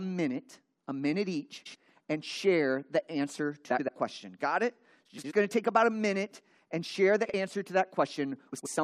minute, a minute each, and share the answer to that question. Got it? So you're just gonna take about a minute and share the answer to that question with somebody